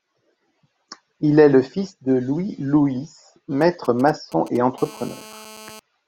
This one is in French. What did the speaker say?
Il est le fils de Louis Loüis, maître maçon et entrepreneur.